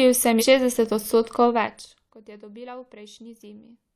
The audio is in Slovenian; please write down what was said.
sem šestdeset odstotkov več, kot je dobila v prejšnji zimi.